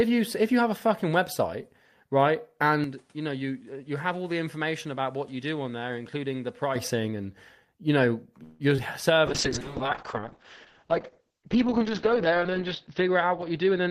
If you, if you have a fucking website, right? And you know, you, you have all the information about what you do on there, including the pricing and, you know, your services and all that crap. Like people can just go there and then just figure out what you do and then